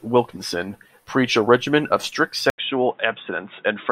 Wilkinson preached a regimen of strict sexual abstinence, and